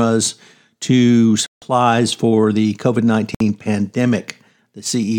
to supplies for the COVID 19 pandemic. The CEO